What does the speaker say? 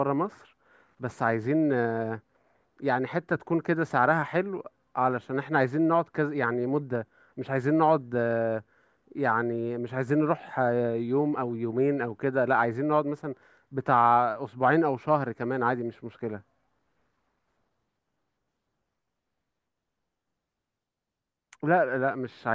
بره مصر بس عايزين يعني حتة تكون كده سعرها حلو علشان احنا عايزين نقعد كذا يعني مدة مش عايزين نقعد آه، يعني مش عايزين نروح آه، يوم او يومين او كده لا عايزين نقعد مثلا بتاع اسبوعين او شهر كمان عادي مش مشكلة لا لا مش